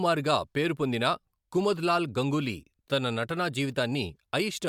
కుమారగా పేరు పొందిన కుముద్లాల్ గాంగూలి తన నటనా జీవితాన్ని అయిష్టంగా